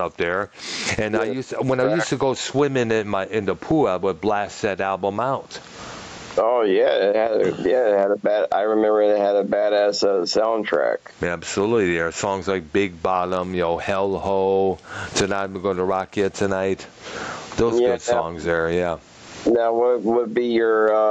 there. And yeah. I used when I used to go swimming in my in the pool, I would blast that album out. Oh yeah, it had a, yeah, it had a bad. I remember it had a badass uh, soundtrack. Absolutely, there are songs like Big Bottom, yo, Hell Hole, Tonight We're Going to Rock You Tonight. Those yeah, good songs there, yeah. Now, what would be your